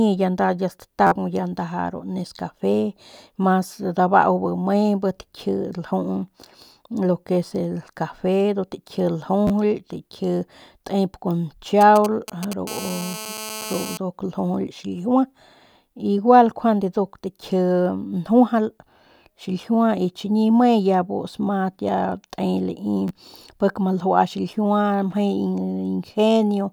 yanda stataung ya ndaja ru nescafe mas dabau bi me bi taji lju u lo que es el cafe ndu takji ljujuly takji tep kun nchaul ru nduk ljujul xiljua igual nduk takji njuajal xiljua y chiñi me ya bu smadat ya te y lai pik ma ljua xiljua mje ingenio